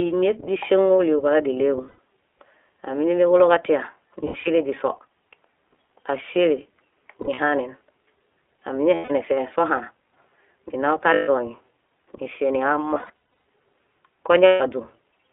Ímieb źíŝeŋuolio baladiɭeġu. Ámiñamehuloġatia niŝiele źiso, áŝiele nihaanen, añihaanen sẽhe sohã, nanau karironi nifienilamma. Koñawaźu,